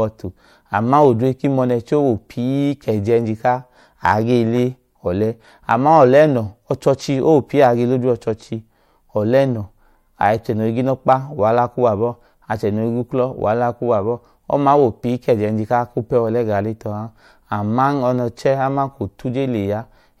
ọtu aman odre k’imọnẹchẹ owo pii kẹ jẹnji ka aage le ọlẹ, aman ọlẹnọ ochoochi oo pii aage l’odre ọchọọchi ọlẹnọ ache noi ginọkpa uwa lẹkuwa abọọ, achẹ noi g’uklo uwa lekuwa aboo ọma wo pii kejenj aa koo pew’ole gaa le tohan aman ọnẹchẹ aman ọnẹchẹ aman k’otu jen leya